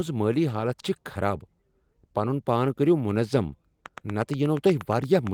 مٲلی حالت چھ خراب۔ پنن پان کٔرِو منظم نتہٕ یِنَو تۄہِہ واریاہ مشکل